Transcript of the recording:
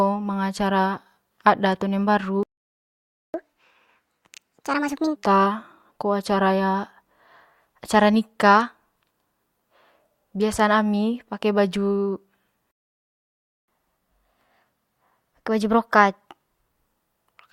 manga acara adat one mbaru acara masuk minta ko avcara ya biasan ami pake baju pake baju brokat